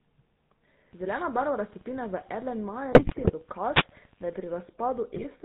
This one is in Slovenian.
Zelena barva raztopine v erlenmajerici je dokaz, da je pri razpadu estra